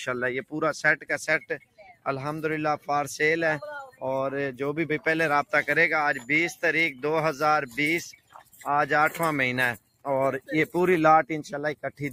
माशाल्लाह ये पूरा सेट का सेट अल्हम्दुलिल्लाह फार सेल है और जो भी भी पहले रबता करेगा आज 20 तारीख 2020 आज आठवां महीना है और ये पूरी लाट इंशाल्लाह इकट्ठी